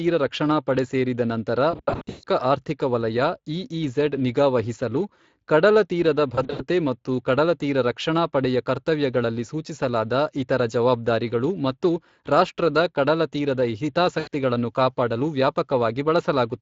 ತೀರ ರಕ್ಷಣಾ ಪಡೆ ಸೇರಿದ ನಂತರ ಪ್ರತ್ಯೇಕ ಆರ್ಥಿಕ ವಲಯ ಇಇಝೆಡ್ ನಿಗಾವಹಿಸಲು, ಕಡಲ ತೀರದ ಭದ್ರತೆ ಮತ್ತು ಕಡಲ ತೀರ ರಕ್ಷಣಾ ಪಡೆಯ ಕರ್ತವ್ಯಗಳಲ್ಲಿ ಸೂಚಿಸಲಾದ ಇತರ ಜವಾಬ್ದಾರಿಗಳು ಮತ್ತು ರಾಷ್ಟ್ರದ ಕಡಲ ತೀರದ ಹಿತಾಸಕ್ತಿಗಳನ್ನು ಕಾಪಾಡಲು ವ್ಯಾಪಕವಾಗಿ ಬಳಸಲಾಗುತ್ತದೆ.